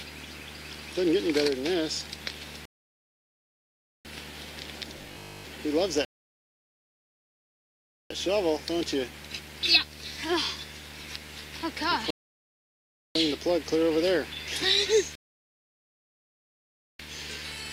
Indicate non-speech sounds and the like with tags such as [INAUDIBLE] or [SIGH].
Doesn't get any better than this. He loves that shovel, don't you? Yeah. Oh, oh gosh. Clean the plug clear over there. [LAUGHS]